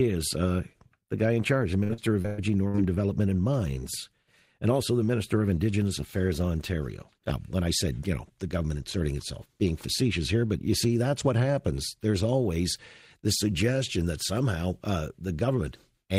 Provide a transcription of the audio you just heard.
is uh, the guy in charge, the Minister of Energy, Northern Development, and Mines, and also the Minister of Indigenous Affairs Ontario. Now, when I said, you know, the government inserting itself, being facetious here, but you see, that's what happens. There's always the suggestion that somehow uh, the government